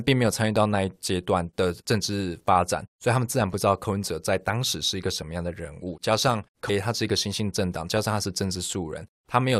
并没有参与到那一阶段的政治发展，所以他们自然不知道柯文哲在当时是一个什么样的人物。加上柯为他是一个新兴政党，加上他是政治素人。他没有